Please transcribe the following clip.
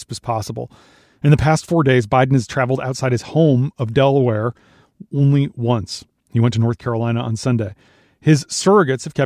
as possible. In the past four days, Biden has traveled outside his home of Delaware only once. He went to North Carolina on Sunday. His surrogates have kept